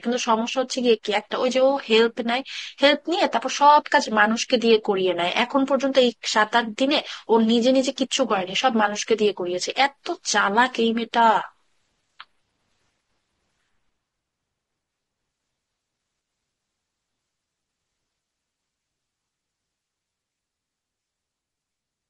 কিন্তু সমস্যা হচ্ছে গিয়ে কি একটা ওই যে ও হেল্প নেয় হেল্প নিয়ে তারপর সব কাজ মানুষকে দিয়ে করিয়ে নেয় এখন পর্যন্ত এই সাত আট দিনে ও নিজে নিজে কিচ্ছু করেনি সব মানুষকে দিয়ে করিয়েছে এত চালাক এই মেয়েটা